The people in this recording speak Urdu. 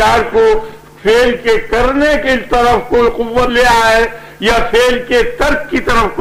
کو فیل کے کرنے کی طرف کوئی قوت لے آئے یا فیل کے ترک کی طرف